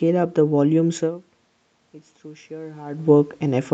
up the volume served it's through sheer hard work and effort